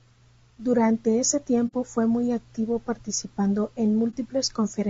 Durante ese tiempo fue muy activo participando en múltiples conferencias